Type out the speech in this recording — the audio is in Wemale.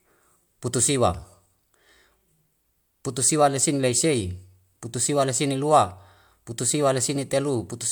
putusiwa. Putusiwa lasine laise, putusiwa lasine lua, putusiwa lasine telu, putusiwa